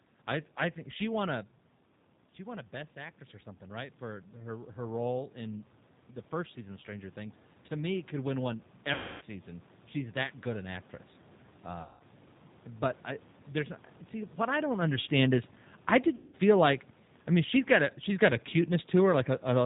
I I think she won a she won a Best Actress or something, right, for her her role in the first season of Stranger Things. To me, could win one every season. She's that good an actress. Uh, but I, there's see what I don't understand is I didn't feel like I mean she's got a she's got a cuteness to her like a, a,